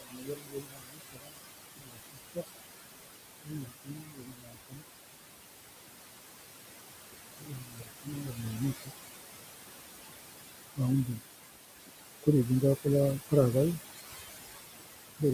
yari ha nga ikegan chot yari na kano wute yal unaiya kano nga yol yuwi nga ikai ga ngandə kuritə ngə akul ngundə kərangayu